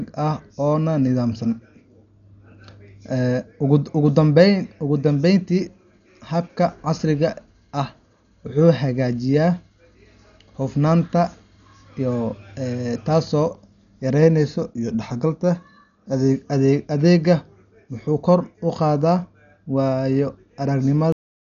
ah oo nidaamsan. Ugu dambeyntii, habkan casriga ah wuxuu hagaajinayaa hufnaanta adeegga, wuxuuna kor u qaadaa waayo-aragnimada